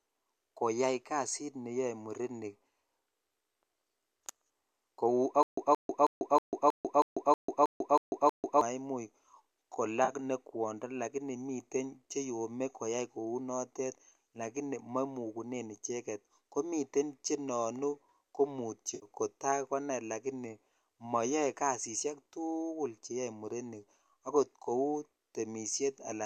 koyai kasit neyoe murenik kou maimuch kolaa ne kwondo lakini miten cheyome koyai kou notet lakini momukunen icheket, komiten chenoonu ko mutio kotakonai lakini moyoe kasisiek tukul cheyoe murenik akot kouu temishet alaan